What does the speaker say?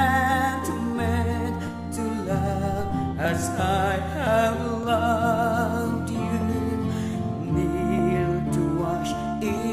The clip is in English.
commandment to love as I have loved.